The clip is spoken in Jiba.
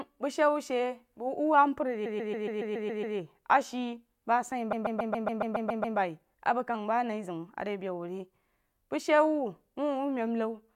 bəng she wuh she bei wuh wab mpər ri ashi bəng asah bei a bang kəng ba nau a ri be wuh ri bəng she wuh jei a rig meb nah